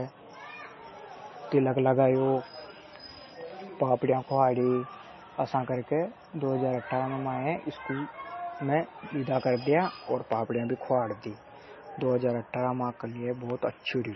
तिलक लगायो, पापड्या ख्वाई। असा करके दो हज़ार अट्ठारह में म्हाये स्कूल से बदा कर््द्या और पापड्या भी ख्वाड़दी। दो हज़ार अट्ठारह म्हाके लिए अच्छो